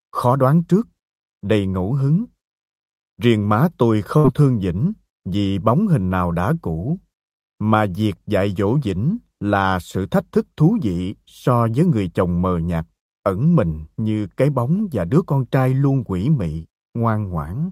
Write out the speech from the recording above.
khó đoán trước, đầy ngẫu hứng riêng má tôi không thương dĩnh vì bóng hình nào đã cũ mà việc dạy dỗ dĩnh là sự thách thức thú vị so với người chồng mờ nhạt ẩn mình như cái bóng và đứa con trai luôn quỷ mị ngoan ngoãn